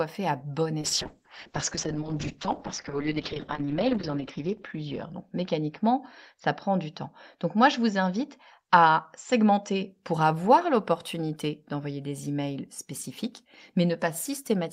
fait à bon escient parce que ça demande du temps, parce qu'au lieu d'écrire un email, vous en écrivez plusieurs. Donc mécaniquement, ça prend du temps. Donc moi, je vous invite à segmenter pour avoir l'opportunité d'envoyer des emails spécifiques, mais ne pas systématiquement